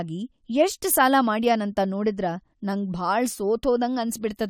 ಎಷ್ಟ್ ಸಾಲಾ ಮಾಡ್ಯಾನಂತ ನೋಡಿದ್ರ ನಂಗ್ ಭಾಳ ಸೋತ್ಹೋದಂಗ್ ಅನ್ಸಿಬಿಡ್ತದ.